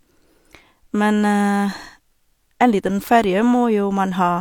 Men en liten ferie må jo man ha.